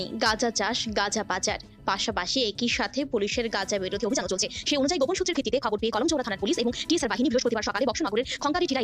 গাঁজা চাষ গাঁজা বাজার পাশাপাশি একই সাথে পুলিশের গাঁজা বিরোধী অভিযানও চলছে সে অনুযায়ী গোপন সূত্রের ভিত্তিতে খবর পেয়ে কলমচৌরা থানার পুলিশ এবং টিএসআর বাহিনী বৃহস্পতিবার সকালে বক্সনগরের খঙ্কারি টিলা